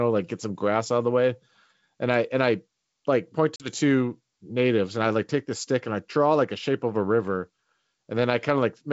know, like get some grass out of the way, and I and I like point to two natives and I like take the stick and I draw like a shape of a river and then I kind of like